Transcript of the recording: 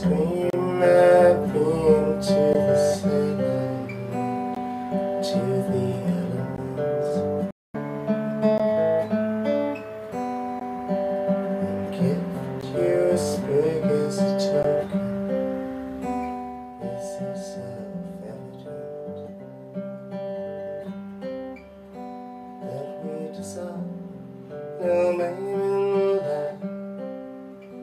love.